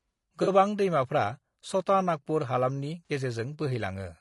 गोबां दैमाफ्रा छटा नागपुर हालामनि गेजेरजों बोहैलाङो।